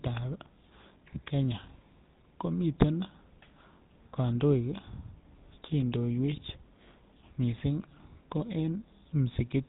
kenya komiten kandoik cheindoiwech missing ko en msikitisiek